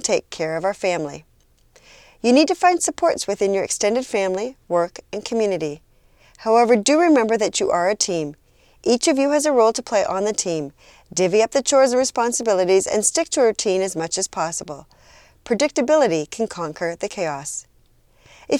take care of our family. You need to find supports within your extended family, work, and community. However, do remember that you are a team. Each of you has a role to play on the team. Divvy up the chores and responsibilities and stick to a routine as much as possible. Predictability can conquer the chaos. If